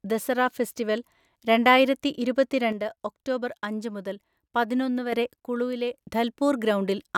Dussehra festival രണ്ടായിരത്തിഇരുപത്തിരണ്ട് October അഞ്ച് മുതൽ പതിനൊന്ന് വരെ കുളുവിലെ ധൽപൂർ ഗ്രൗണ്ടിൽ